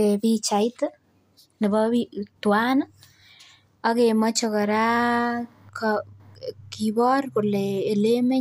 pichait ih nebo bik tuaan ih akemoche kora kibor kele olemenye